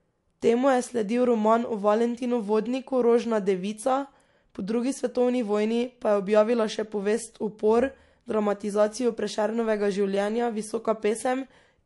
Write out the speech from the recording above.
Temu je sledil roman o Valentinu Vodniku Rožna devica, po drugi svetovni vojni pa je objavila še povest Upor, dramatizacijo Prešernovega življenja Visoka pesem